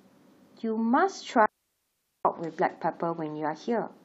YOU must Try Pork with Black Pepper when YOU Are here